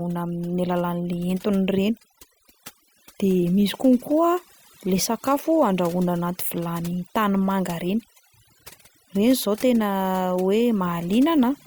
amin'ny alalan'le hentona reny, de misy konkoa le sakafo andrahoina anaty vilany tanimanga reny, reny zao tena hoe mahaliana anahy, mba